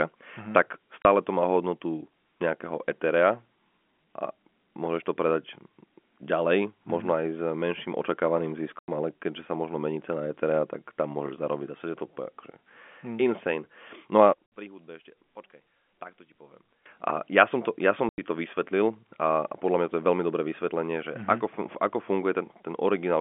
mm-hmm. tak stále to má hodnotu nejakého Etherea a môžeš to predať ďalej, mm-hmm. možno aj s menším očakávaným ziskom, ale keďže sa možno mení cena Etherea, tak tam môžeš zarobiť. Zase je to akože mm. insane. No a pri hudbe ešte, počkaj, tak to ti poviem. A ja som, to, ja som si to vysvetlil a, podľa mňa to je veľmi dobré vysvetlenie, že mm-hmm. ako, fun, ako funguje ten, ten originál,